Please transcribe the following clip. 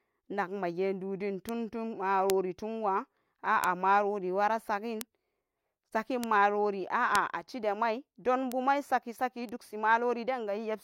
nak magebudin tom tom malori tom a'a malori wari sakin a'a acidamai dombuma isake sake ikemle